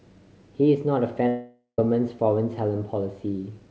he is not a fan government's foreign talent policy